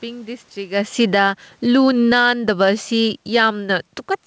district ꯑꯁꯤꯗ ꯂꯨ ꯅꯥꯟꯗꯕ ꯑꯁꯤ ꯌꯥꯝꯅ